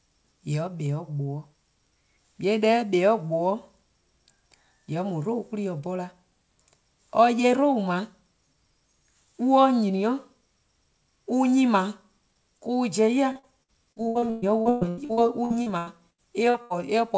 :yee' or 'kpa :gboa'. :yee' deh or 'kpa-a 'de :gboa' :yee' or mu 'dlou: 'kwla+-dih 'bhorn 'da, :mor or 'ye 'dlou: :dao' on 'nyne 'o, an 'nyne :dao' me-: an pobo ya, :mor on po 'nyne 'zorn, :yee' on yubo-eh 'dlou: :dao'